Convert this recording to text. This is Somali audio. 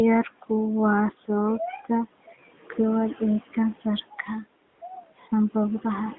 sigaarku waa sababta koowaad ee kansarka sanbabada.